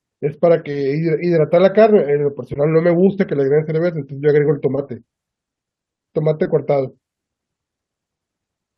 Es para que hid- hidratar la carne. En lo personal no me gusta que le agreguen cerveza, entonces yo agrego el tomate, tomate cortado.